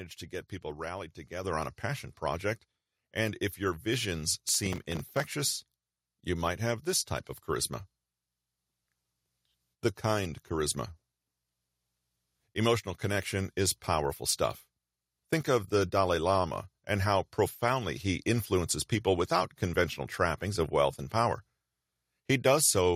to get people rallied together on a passion project, and if your visions seem infectious, you might have this type of charisma. The kind charisma. Emotional connection is powerful stuff. Think of the Dalai Lama and how profoundly he influences people without conventional trappings of wealth and power. He does so